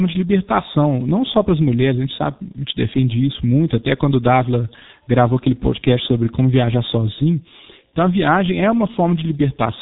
de libertação, não só para as mulheres, a gente sabe, a gente defende isso muito, até quando o Dávila gravou aquele podcast sobre como viajar sozinho. Então a viagem é uma forma de libertação,